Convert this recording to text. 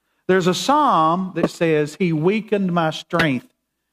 There's a psalm that says, He weakened my strength